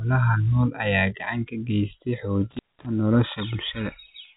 Xoolaha nool ayaa gacan ka geysta xoojinta nolosha bulshada.